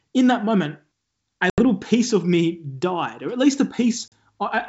in that moment, a little piece of me died, or at least a piece I,